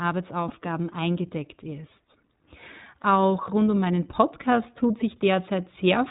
Arbeitsaufgaben eingedeckt ist. Auch rund um meinen Podcast tut sich derzeit sehr